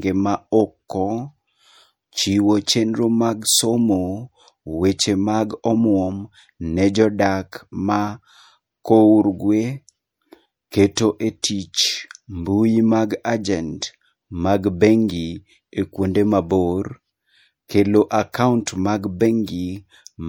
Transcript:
maoko, chiwo chenro mag somo, weche mag omwom ne jodak ma kourgwe, keto e tich mbui mag agent mag bengi e kuonde mabor, kelo akaont mag bengi